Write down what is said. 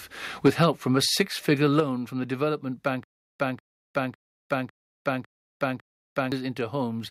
with help from a six-figure loan from the Development Bank into Homes